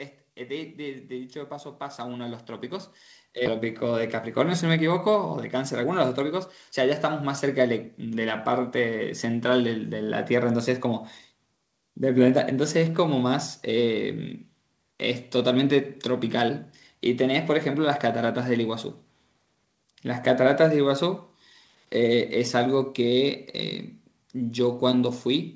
De, de- de dicho de paso pasa uno de los trópicos, trópico de Capricornio, si no me equivoco, o de Cáncer, alguno de los dos trópicos. O sea, ya estamos más cerca de, de la parte central del- de la Tierra, entonces como... Del planeta. Entonces es como más, eh, es totalmente tropical. Y tenés, por ejemplo, las cataratas del Iguazú. Las cataratas del Iguazú eh, es algo que eh, yo cuando fui